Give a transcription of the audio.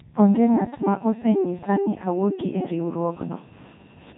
onge ng'at ma osenyisa ni awuogi e riwruogno